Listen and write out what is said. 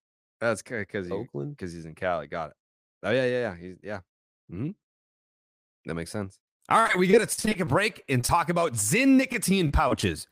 That's because Oakland because he's in Cali. Got it. Oh yeah, yeah, yeah. He's yeah. Mm-hmm. That makes sense. All right, we got to take a break and talk about Zyn nicotine pouches.